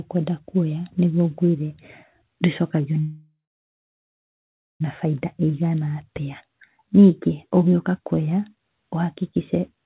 ũkwenda kwoya nĩguo ngwĩre rũcokagio na faida ĩigana atĩa. Ningĩ ugĩũka kwoya ũhakikice